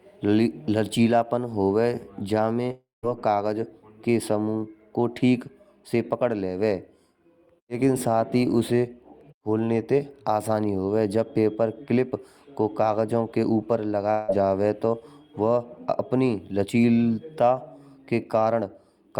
लचीलापन होवे, जामे वहाँ कागज के समूह को ठीक से पकड़ लेवे लेकिन साथ ही उसे खोलने में आसानी होवे। जब पेपर क्लिप को कागजों के ऊपर लगाया जावे तो वह अपनी लचीलीता के कारण